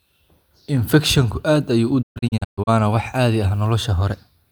Infekshanku aad ayuu u daran yahay waana wax caadi ah nolosha hore.